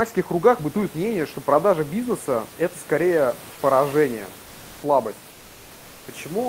кругах бытует мнение, что продажа бизнеса – это скорее поражение, слабость. Почему,